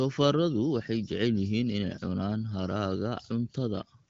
Doofaarradu waxay jecel yihiin inay cunaan haraaga cuntada.